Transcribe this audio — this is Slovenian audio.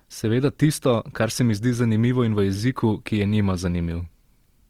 Seveda tisto, kar se mi zdi zanimivo in v jeziku, ki je njima zanimiv.